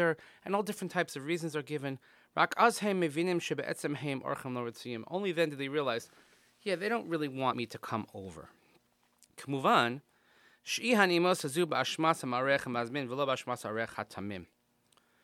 And all different types of reasons are given. Only then do they realize, yeah, they don't really want me to come over. כמובן, שאי הנימוס